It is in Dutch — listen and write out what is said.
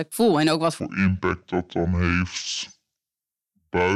voel en ook wat voor impact dat dan heeft buiten